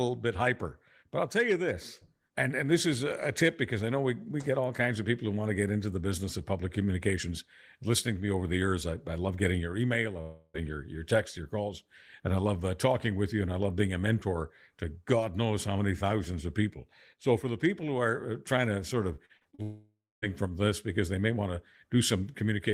bit hyper. But I'll tell you this and and this is a tip because I know we, we get all kinds of people who want to get into the business of public communications listening to me over the years. I, I love getting your email. I getting your, your text, your calls, and I love uh, talking with you. And I love being a mentor to God knows how many thousands of people. So for the people who are uh, trying to sort of learn something from this because they may want to do some communications